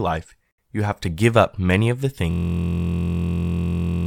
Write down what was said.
life, you have to give up many of the things